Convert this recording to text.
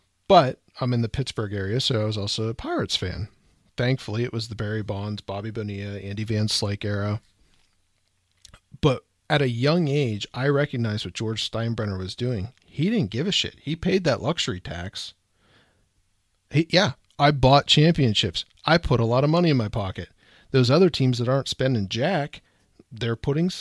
but I'm in the Pittsburgh area, so I was also a Pirates fan. Thankfully, it was the Barry Bonds, Bobby Bonilla, Andy Van Slyke era. But at a young age, I recognized what George Steinbrenner was doing. He didn't give a shit. He paid that luxury tax. He, yeah, I bought championships. I put a lot of money in my pocket. Those other teams that aren't spending jack, they're putting